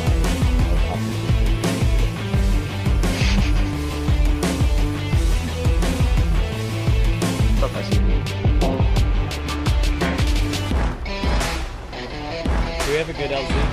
have a good LZ?